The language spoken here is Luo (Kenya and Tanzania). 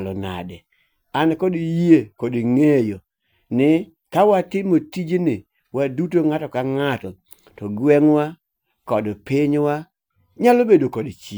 nade, an kod yie kod nge'yo ni kawatimo tijni waduto nga'to ka nga'to to gweng'wa kod pinywa nyalo bedo kod